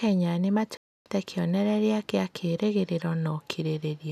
Kenya nĩ matuĩkĩte kĩonereria kĩa kĩĩrĩgĩrĩro na ũkirĩrĩria.